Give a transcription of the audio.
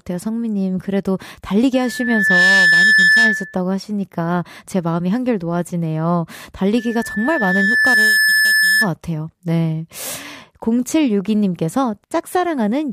같아요, 성미님. 그래도 달리기 하시면서 많이 괜찮으셨다고 하시니까 제 마음이 한결 놓아지네요. 달리기가 정말 많은 효과를 가져다 주는 것 같아요. 네. 0762님께서 짝사랑하는